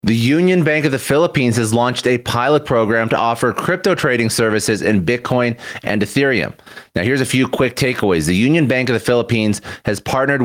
The Union Bank of the Philippines has launched a pilot program to offer crypto trading services in Bitcoin and Ethereum. Now, here's a few quick takeaways. The Union Bank of the Philippines has partnered